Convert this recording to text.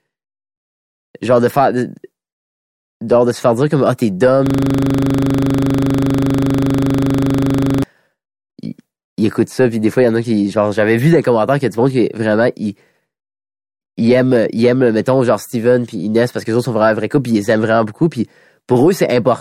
genre de faire. se faire dire comme, ah, t'es dumb il, écoute ça, puis des fois, il y en a qui, genre, j'avais vu des commentaires qu'il y a monde qui, vraiment, ils ils aime, mettons, genre, Steven puis Inès, parce que les autres sont vraiment vrais vrai puis ils aiment vraiment beaucoup, puis pour eux, c'est important